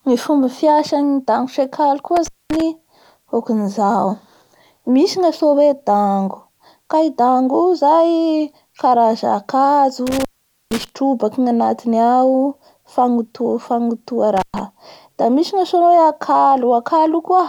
Ny dago sy ny akalo ireo fitotoa ka ny fampesa azy ny dango raha lavalava zay io trobaky ngal-ampovoany eo da gnakalo,